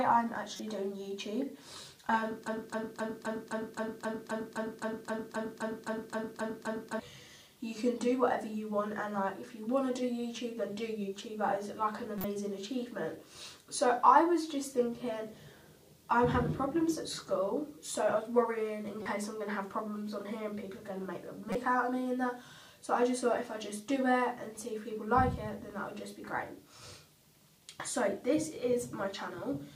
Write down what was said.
I'm actually doing YouTube because you can do whatever you want and like if you want to do YouTube then do YouTube that is like an amazing achievement so I was just thinking I'm having problems at school so I was worrying in case I'm going to have problems on here and people are going to make a mick out of me and that so I just thought if I just do it and see if people like it, then that would just be great. So this is my channel.